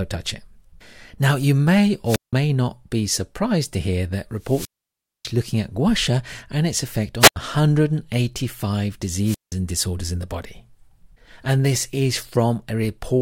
don't touch it. Now, you may may not be surprised to hear that looking at guasha and its effect 185 diseases and disorders in the body and this is from a report